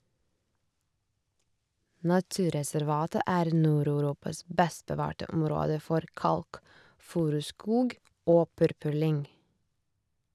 Naturreservatet er Nord-Europas best bevarte område for kalkfuruskog og purpurlyng.